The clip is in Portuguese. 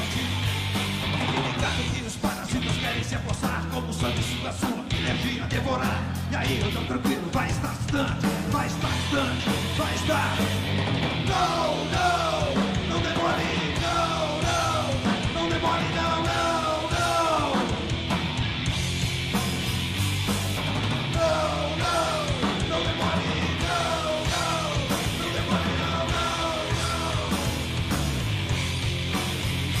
notícia. Ligado que os parasitas querem se apossar, como o sangue suga sua energia devorar. E aí, eu tô tranquilo, vai estar distante, vai estar distante, vai estar. Não, não!